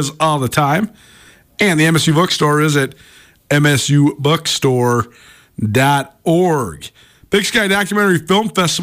all the time. And the MSU bookstore is at msubookstore.org. Big Sky Documentary Film Festival